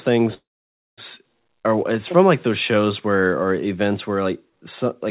things or it's from like those shows where or events where like so, like